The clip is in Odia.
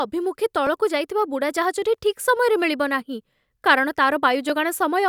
ଅଭିମୁଖେ ତଳକୁ ଯାଇଥିବା ବୁଡ଼ାଜାହାଜଟି ଠିକ୍ ସମୟରେ ମିଳିବ ନାହିଁ, କାରଣ ତା'ର ବାୟୁ ଯୋଗାଣ ସମୟ